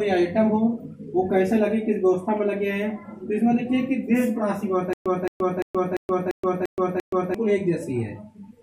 या आइटम हो वो कैसे लगे किस व्यवस्था में लगे हैं तो इसमें देखिए कि देश प्रणाशी व्यवस्था बिल्कुल एक जैसी है